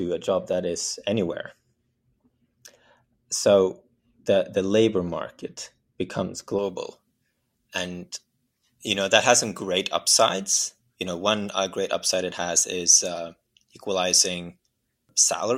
a job that is anywhere. So the the labor market becomes global, and you know that has some great upsides. You know, one uh, great upside it has is uh, equalizing salaries,